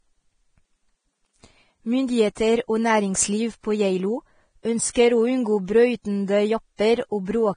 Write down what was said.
Myndigheter og næringsliv på Geilo ønsker å unngå brautende japper og